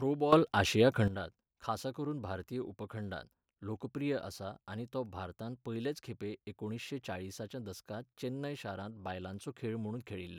Throwball आशिया खंडांत, खासा करून भारतीय उपखंडांत, लोकप्रिय आसा आनी तो भारतांत पयलेच खेपे एकुणिशें चाळीसाच्या दसकांत चेन्नय शारांत बायलांचो खेळ म्हुणून खेळिल्ले.